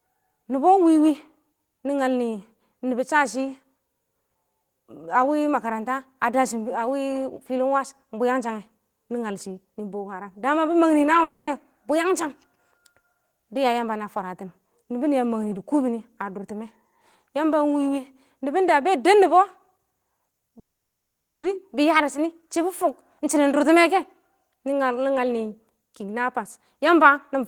nɪbɔ ɪng wɪ wɪ nɪ ngal nɪ nɪbɔ sha shɪ a wɪ makaranta a da shɪn bʊ, a wɪ fɪlɪn wash ɪng bwɪyanshang, bɪ ngal shɪ nɪ ɪng bɔkɔ-haram dama nɪ ngal shɪ naan bwɪyangshang dɪya Yamba na fwaratɪmɪn nɪmbɪnɪ a mangnɪ dɪ kubini a dʊrtɪmɛ, yamba wɪ wɪ nɪbɔn da bɛ deb nɪbɔ, bɪya dɪ shɪnɪ, shɪ bɪ fʊk ɪng shɪnɪn dʊrtɪmɛ kɛ, nɪ ngal nɪ kidnappers yamba nɪ